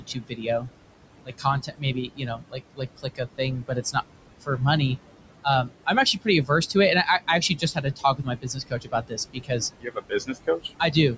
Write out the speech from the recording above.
YouTube video, like content, maybe you know, like like click a thing, but it's not for money. Um, I'm actually pretty averse to it, and I, I actually just had a talk with my business coach about this because you have a business coach. I do,